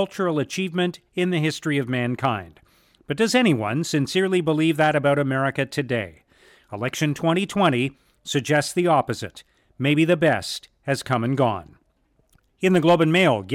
cultural achievement in the history of mankind. But does anyone sincerely believe that about America today? Election 2020 suggests the opposite maybe the best, has come and gone. In the Globe and Mail,